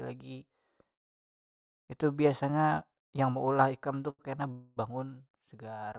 lagi itu biasanya yang maulah ikam tu kena bangun sigar